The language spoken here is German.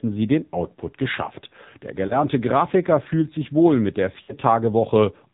sie den Output geschafft. Der gelernte Grafiker fühlt sich wohl mit der Vier-Tage-Woche.